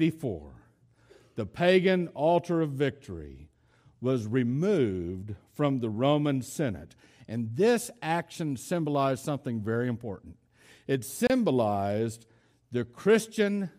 the pagan altar of victory was removed from the Roman Senate. And this action symbolized something very important. It symbolized the Christian